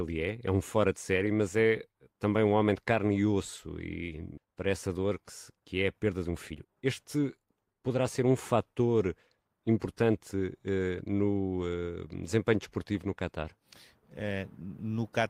ele é, é um fora de série, mas é também um homem de carne e osso e para essa dor que, se, que é a perda de um filho. Este poderá ser um fator importante eh, no eh, desempenho desportivo no Qatar? Eh, no